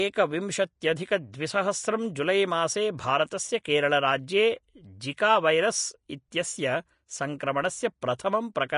एकविंशत्यधिकद्विसहस्रं जुलैमासे भारतस्य केरळराज्ये जिकावैरस् इत्यस्य सङ्क्रमणस्य प्रथमं